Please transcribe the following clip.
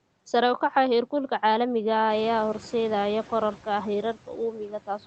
Sare u kaca heerkulka caalamiga ah ayaa horseedaya kororka heerarka uumiga, taasoo